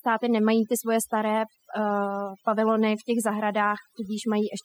státy nemají ty svoje staré uh, pavilony v těch zahradách, tudíž mají ještě